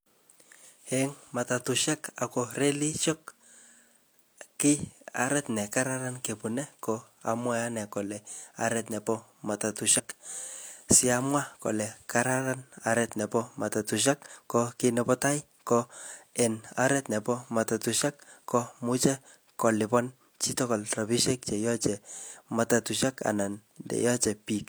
Eng matatushek ako relishek, ki aret ne kararan kebune ko, amwae ane kole aret nebo mtatushek. Si amwa kole kararan aret nebo matatushek, ko kiy nebo tai, ko en aret nebo matatushek, komuchi kolipan chi tugul rabishek che iyache matatushek anan che yache anan